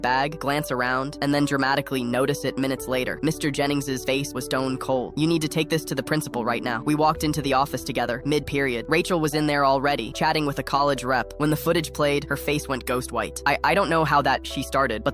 bag, glance around, and then dramatically notice it minutes later. Mr. Jennings's face was stone cold. You need to take this to the principal right now. We walked into the office together, mid-period. Rachel was in there already, chatting with a college rep, when the the footage played, her face went ghost white. I, I don't know how that she started, but